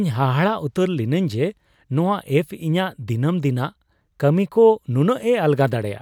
ᱦᱟᱦᱟᱲᱟᱜ ᱩᱛᱟᱹᱨ ᱞᱤᱱᱟᱹᱧ ᱡᱮ ᱱᱚᱶᱟ ᱮᱹᱯᱷ ᱤᱧᱟᱹᱜ ᱫᱤᱱᱟᱹᱢ ᱫᱤᱱᱟᱜ ᱠᱟᱹᱢᱤᱠᱚ ᱱᱩᱱᱟᱹᱜᱼᱮ ᱟᱞᱜᱟ ᱫᱟᱲᱮᱭᱟᱜᱼᱟ